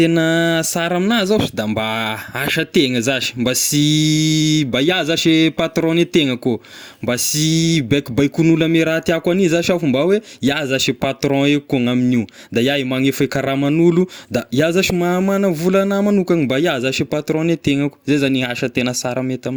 tegna sara amigna izao zashy da mba asa tegna zashy, mba- sy mba iahy zashy patron ny tegnako mba sy baikobaikon'ny olo ame raha tiako hania zashy iaho, mba hoe iaho zashy patron eko koa ny amignio, da iahy e magnefa e karaman'olo, da iaho zashy sy ma- magna vola anahy manokagny, mba iahy zashy e patron gne tegnako, zay zagny asa tegna sara mety